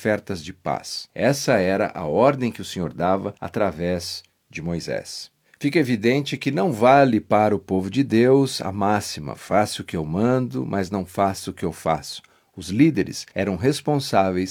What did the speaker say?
ofertas de paz. Essa era a ordem que o Senhor dava através de Moisés. Fica evidente que não vale para o povo de Deus a máxima: faço o que eu mando, mas não faço o que eu faço. Os líderes eram responsáveis